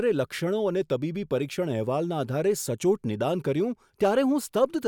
લક્ષણો અને તબીબી પરીક્ષણ અહેવાલના આધારે સચોટ નિદાન કર્યું ત્યારે હું સ્તબ્ધ